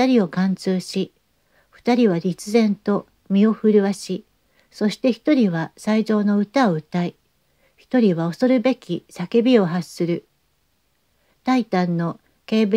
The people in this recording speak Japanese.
人を貫通し二人は立然と身を震わしそして一人は最上の歌を歌い人は恐るべき叫びを発する。タイタンの軽